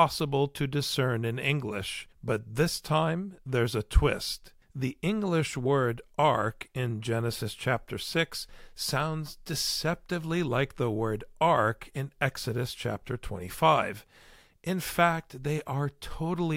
to discern in English, but this time there's a twist. The English word ark in Genesis chapter 6 sounds deceptively like the word ark in Exodus chapter 25. In fact, they are totally